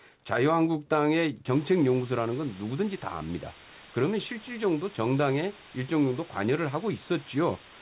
자유한국당의 정책 연구소라는 건 누구든지 다 압니다. 그러면 실질 정도 정당에 일정 정도 관여를 하고 있었지요.